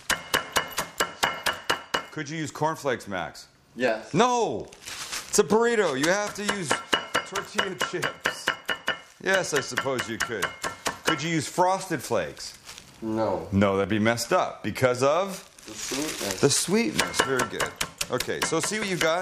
Could you use cornflakes, Max? Yes. No! It's a burrito. You have to use Tortilla chips. Yes, I suppose you could. Could you use frosted flakes? No. No, that'd be messed up because of? The sweetness. The sweetness, very good. Okay, so see what you got?